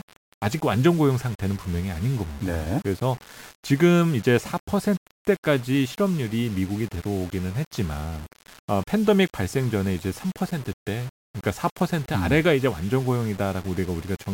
아직 완전 고용 상태는 분명히 아닌 겁니다. 네. 그래서 지금 이제 4%대까지 실업률이 미국이 들어오기는 했지만 어, 팬데믹 발생 전에 이제 3%대 그러니까 4% 음. 아래가 이제 완전 고용이다라고 우리가 우리가